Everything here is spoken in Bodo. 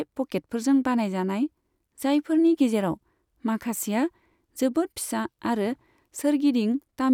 पकेटफोरजों बानायजानाय, जायफोरनि गेजेराव माखासेआ जोबोद फिसा आरो सोरगिदिं